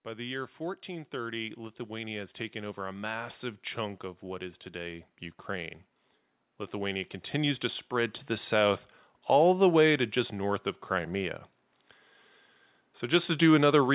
By the year 1430, Lithuania has taken over a massive chunk of what is today Ukraine. Lithuania continues to spread to the south, all the way to just north of Crimea. So, just to do another